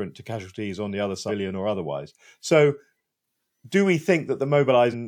to casualties on the other side, civilian or otherwise. So, do we think that the mobilization